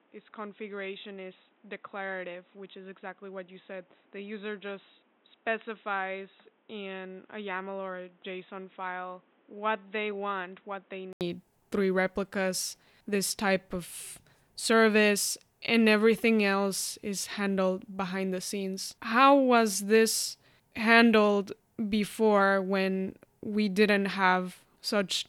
its configuration is declarative, which is exactly what you said. The user just specifies in a YAML or a JSON file what they want, what they need, three replicas, this type of service, and everything else is handled behind the scenes. How was this handled before when we didn't have such